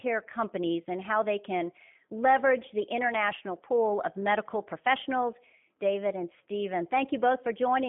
companies and how they can leverage the international pool of medical professionals. David and Stephen, thank you both for joining